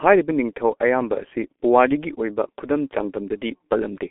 ꯍꯥꯏꯔꯤꯕ ꯅꯤꯡꯊꯧ ꯑꯌꯥꯝꯕ ꯑꯁꯤ ꯄꯨꯋꯥꯔꯤꯒꯤ ꯑꯣꯏꯕ ꯈꯨꯗꯝ ꯆꯥꯡꯗꯝꯗꯗꯤ ꯄꯜꯂꯝꯗꯦ꯫